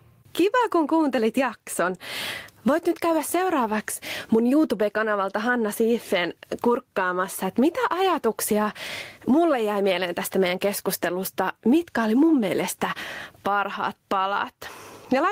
Kiva, kun kuuntelit jakson. Voit nyt käydä seuraavaksi mun YouTube-kanavalta Hanna Siiffen kurkkaamassa, että mitä ajatuksia mulle jäi mieleen tästä meidän keskustelusta, mitkä oli mun mielestä parhaat palat. Ja